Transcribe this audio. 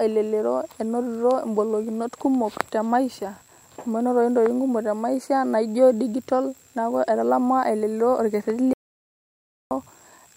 Elelero enotito engolikinot kumok teMaisha. Amu enotoki entokitin' kumok teMaisha naijio dijital, neeku etalama elelero olketerri